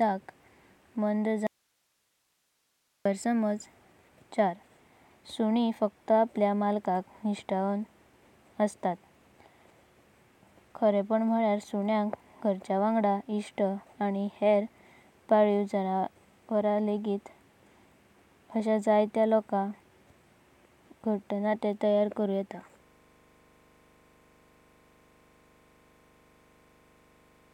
तंका मांड गरसमजा च्यार सुनीं फकत आपल्या मालिकांक निश्ठावन असतात। खरोपन म्हंटलेयर सुन्यांक गराच्या वांगड, इष्ट आनी हेर पालिवा जनावर। लेगिता आशा जायत्या लोकांकड़ें घट्ट नातें तयार करून येतात।